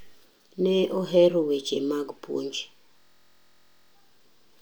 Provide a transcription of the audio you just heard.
Ne ohero weche mag puonj.